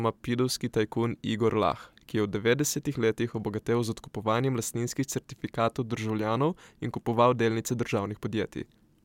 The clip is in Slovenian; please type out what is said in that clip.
pidovski tajkun Igor Lah, ki je v devetdesetih letih obogatel z odkupovanjem lastninskih certifikatov državljanov in kupoval delnice državnih podjetij.